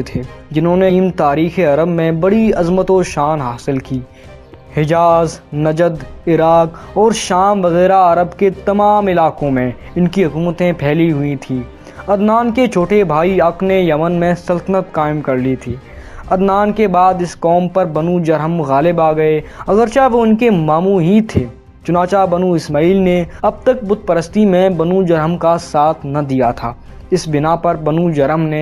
थे जिन्होंने कदीम तारीख़ अरब में बड़ी अजमत व शान हासिल की हिजाज नजद इराक और शाम वगैरह अरब के तमाम इलाकों में इनकी हुकूमतें फैली हुई थी अदनान के छोटे भाई अक ने यमन में सल्तनत कायम कर ली थी अदनान के बाद इस कौम पर बनु जरहम गालिब आ गए अगरचा वो उनके मामू ही थे चुनाचा बनु इस्माइल ने अब तक बुत परस्ती में बनु जरहम का साथ न दिया था इस बिना पर बनु जरहम ने